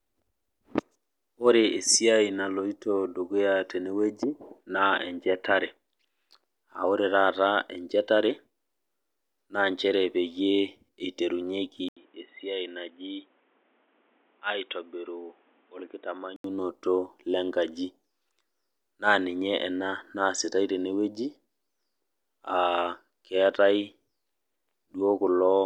Ore esiai naloito dukuya tene wueji, naa enchetare, aa ore taata encheyare, naa nchere peyie eiterunyeki taata esiai naji aitomiru olkitamanyunoto le nkaji. Naa ninye ena naasitai tenewueji, aa keatai duo kulo